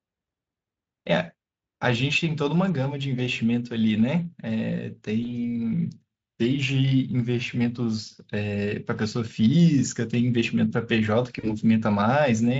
É, a gente tem toda uma gama de investimento ali, né? É, tem desde investimentos para pessoa física, tem investimento para PJ que movimenta mais, né?